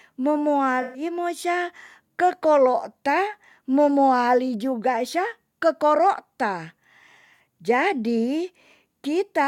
mo moali mo sya ke kolo ta momoali juga sya ke koro ta jadi kita